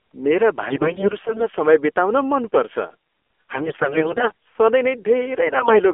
मेरा भाइबहिनीहरूसँग समय बिताउन मन पर्छ। हामी सँगै हुँदा सधैँ नै धेरै रमाइलो